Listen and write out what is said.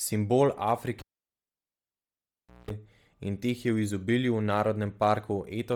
Simbol Afrike in teh je v izobilju v narodnem parku